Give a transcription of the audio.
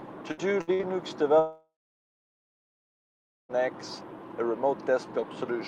To do Linux development, NX, a remote desktop solution.